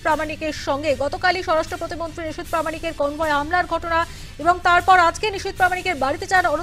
প্রামাণিকের সঙ্গে গতকালই স্বরাষ্ট্র প্রতিমন্ত্রী নিশীত প্রামাণিকের কনভয় হামলার ঘটনা এবং তারপর আজকে নিশীত প্রামাণিকের বাড়িতে চান